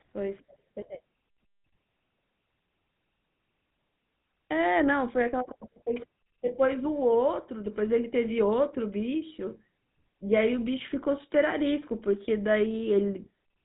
Foi, é, não, foi aquela coisa. Depois o outro, depois ele teve outro bicho, e aí o bicho ficou super arisco, porque daí ele